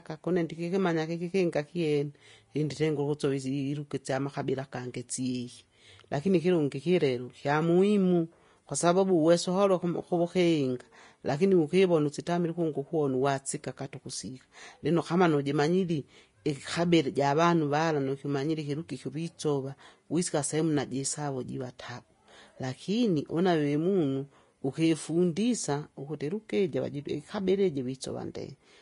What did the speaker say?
une ndikikimanya kikikinga kiene! inditengule ukusova isi- iluga isyamakabila gangi siiki. Lakini ikilungi kilelo kyamuhimu, kwasababu uwesa uholoke umu kuwukinga, lakini uwukiwona usitamile ukungu ukuwona uwasikaka tuku siika. Lino kama nujimanyiri ikikabila ijavanu vala nikimanyiri ikiluga ikiwitsova, witsika sehemu najisau jiva tabu, lakini una vemunu ukifundisa! ukuti luga ijo vajitu ikabila wisova ndee,